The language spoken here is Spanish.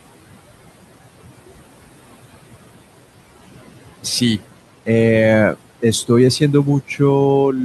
Sí, eh, estoy haciendo mucho